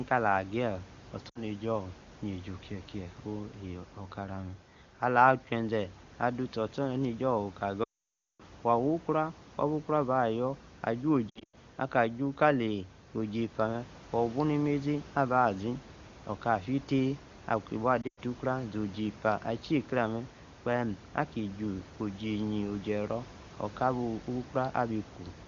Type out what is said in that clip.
ni-ka la ageyi ostonejie-orr nie-ji okie-kie mme, oruu, okara mme, alachezee, adu-tie ostronejie-orr, ka-ogogeyi waa, wu-ukro, aba-ukro aba oyor, aju-oji, aka-ju kali, osi-epa mme, woo-bu-ni-mezi, aba-zi, oka fii, tie, aki bua-ade-ta ukro, zi-oji-epa, achie-kie-aa, gbeem, aki duu. oji-eyie, oji-eyie, oji-ero oka, bu-ukro, abi kuu,